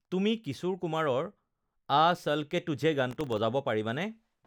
তুমি কিশোৰ কুমাৰৰ আ চল কে তুঝে গানটো বজাব পাৰিবানে